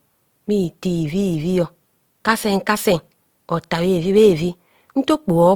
bhito ivivio kasen kasen ota bhevibhevi nta okpo